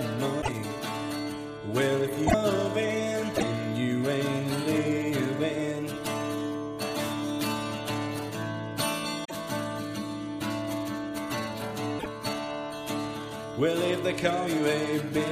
Well, if Well, if they call you a